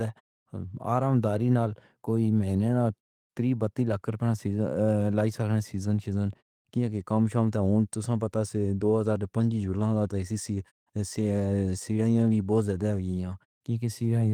آرامداری نال کوئی مہینے دو تن لکھ روپے لائسنس اے۔ کیوں کہ کم از کم تاں پتہ اے دو ہزار پنجی ملاقات توں سیڑھیاں وی بہوں زیادہ گئیاں نیں۔